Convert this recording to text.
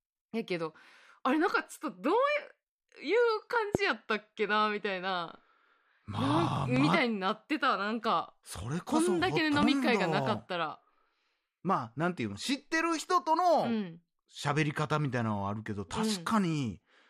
やけどあれなんかちょっとどういう感じやったっけなみたいなまあ、みたいになってたなんかそれこそこんだけの飲み会がなかったらまあなんていうの知ってる人との喋り方みたいなのはあるけど、うん、確かに、